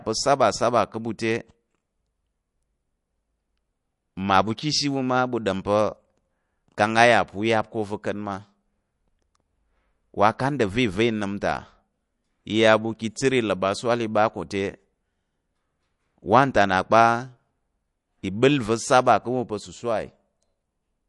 pa̱ saba saba ká̱ ɓu te, mmaɓu ka̱ ishi ɓu mma ɓu ɗom pa̱ kang a yà pa̱ u yap ká̱ ova̱. ka̱t mma, wa kada va̱ ìva i nəm ta, i ya ɓu ka̱ chər i ləp aswal i ɓa ká̱ te, wanta nnà kpa. ìɓəl va̱ saba ká̱ ɓu pa̱ sosai